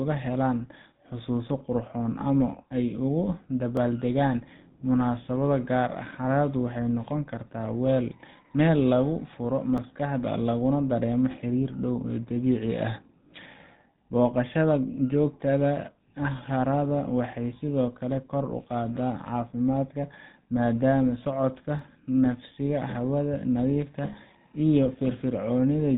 ugu helaan xusuuso qurxoon ama aay ugu dabaal dagaan munasabad gaar ah, haraadu waxeey noqon kartaa meel lagu furo maskaxda laguna dareemo xariir dow ee dabiici ah, boqashada joogtada ah waxeey sido kale kor uqaada cafimaadka maadama socodka si hawada nadiifka iyo firfircooniga